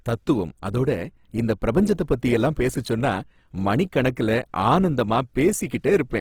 தத்துவம் அதோட இந்த பிரபஞ்சத்த பத்தியெல்லாம் பேசச்சொன்னா மணிக்கணக்குல ஆனந்தமா பேசிக்கிட்டே இருப்பேன்.